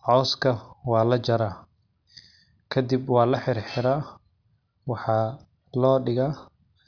cawska waa la jaraa. Ka dib waa la xirxiraa. Waxaa loo dhigo